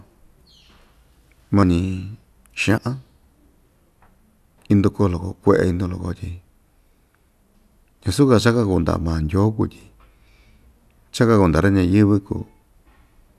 mañi xaꞌan indukoo loko kueꞌe indukoo loko tyi ñasuu‑ka cha ikaku ndaꞌa ndyoo kuu tyi cha ikaaku ndaꞌa ra ñayɨ́vɨ́ kuu